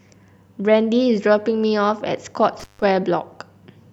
Brandie is dropping me off at Scotts Square Block